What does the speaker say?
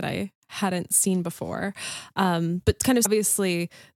I hadn't seen before. Um, but kind of obviously